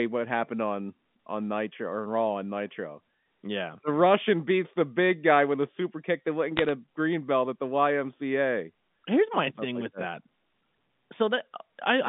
what happened on on Nitro or Raw on Nitro. Yeah, the Russian beats the big guy with a super kick that wouldn't get a green belt at the YMCA. Here's my thing like with that. that so that I,